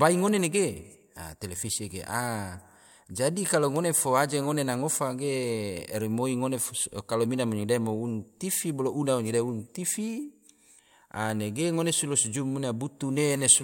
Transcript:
bai ngone nege, a televisi ge. dadi ngone fo waje ngone na ngofa ge rimoi kalo mina mo nyinga dahe mo uni tivi, nege ngone fo so jum nege ena so